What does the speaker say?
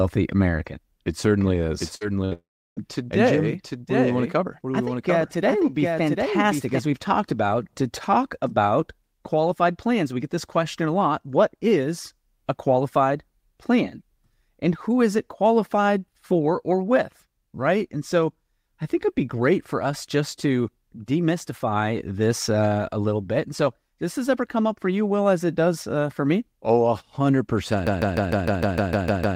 wealthy American. It certainly is. today, what do we want to cover? I think uh, today would be fantastic, as we've talked about, to talk about qualified plans. We get this question a lot. What is a qualified plan? And who is it qualified for or with, right? And so I think it'd be great for us just to demystify this uh, a little bit. And so this has ever come up for you, Will, as it does uh, for me? Oh, 100%.